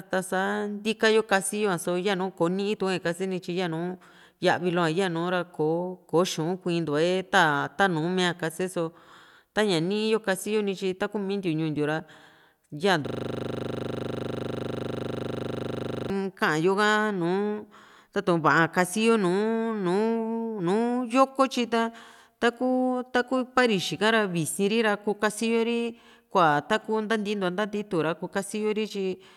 sa ntika yo kasiyo a só yanu kò´o nii tue kaseni tyi yanu ya´vilua yanu ra ko xu´un kuintua´e ta tanu mia kase so taña nii yo kasiyo ni tyi takumntiu ñuu ntiu ra yantua kasi´n ka´an yo ha nùù tatu´n va´a kasiyo nùù nu nùù yoko tyi ta taku parixi ka ra visi´n ri ra kuu kasiyo ri kua taku nantintua nantii tu ra kuu kasiyo ri tyi